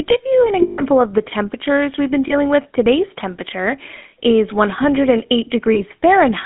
give you an example of the temperatures we've been dealing with, today's temperature is 108 degrees Fahrenheit,